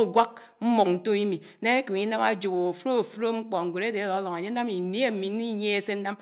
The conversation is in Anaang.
ùgwák mbúk ntõmimi, nnáñá ékèmé inám ajọ́b o. àfnõ àfnõ mkpọ́ ñwed ádé álǒlòñọ́ ànyénám ini ami nniyiéhé se nnám,